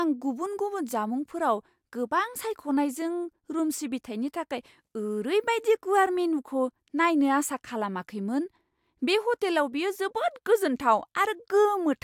आं गुबुन गुबुन जामुंफोराव गोबां सायख'नायजों रुम सिबिथायनि थाखाय ओरैबायदि गुवार मेनुखौ नायनो आसा खालामाखैमोन। बे ह'टेलाव बेयो जोबोद गोजोनथाव आरो गोमोथाव!